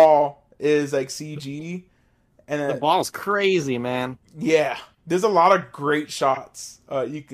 ball is like CG and the it, ball's crazy, man. Yeah. There's a lot of great shots uh you can